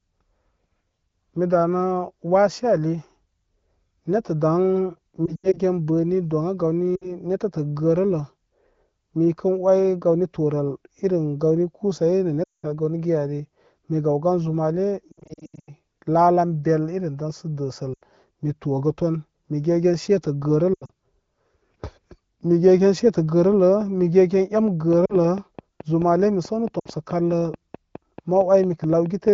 Mi da nə wase ali nettə daŋ mi ge gen bəni doŋ a gawni netətə gərələ mikən oy gawni torəl irin gawni kusa yi nə nettə kar gawni giya ari mi gawgan zumale mi lalan bel enə dansədəsəl mi togəton mi gegen setə gərələ migegen setə gərələ migegen em gərələ zumate mi səwnə tomsə kallə ma oymikə law gitere